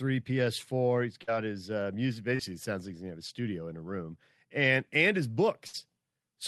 PS4. He's got his uh, music. Basically, it sounds like he's gonna have a studio in a room, and and his books. So,